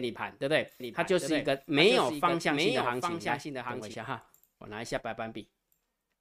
理盘，对不对？它就是一个没有方向性的行情。来，等我一下哈，我拿一下白板笔，